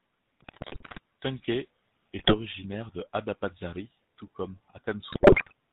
Tuncay est originaire de Adapazarı, tout comme Hakan Şükür.